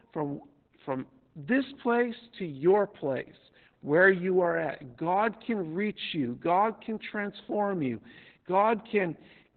from, from this place to your place, where you are at. God can reach you, God can transform you, God can,